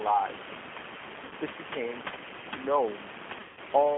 alive. This became known all